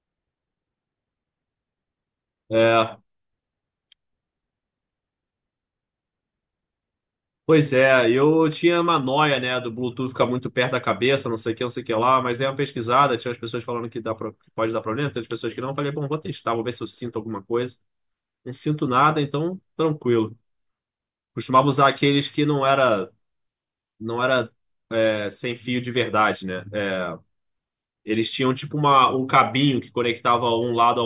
É, pois é, eu tinha uma noia, né, do Bluetooth ficar muito perto da cabeça, não sei o que, não sei o que lá, mas dei uma pesquisada, tinha as pessoas falando que dá pro- que pode dar problema, tem as pessoas que não, eu falei, bom, vou testar, vou ver se eu sinto alguma coisa. Não sinto nada, então tranquilo. Costumava usar aqueles que não era, não era, é, sem fio de verdade, né? Eles tinham tipo uma, um cabinho que conectava um lado ao